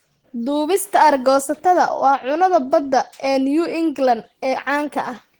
Duubista aargoosatada waa cunnada badda ee New England ee caanka ah.